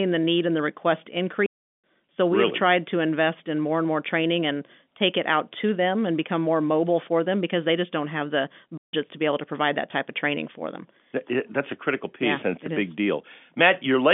the need and the request increase. So we've really? tried to invest in more and more training and take it out to them and become more mobile for them because they just don't have the budgets to be able to provide that type of training for them. That's a critical piece, yeah, and it's it a big is. deal. Matt, your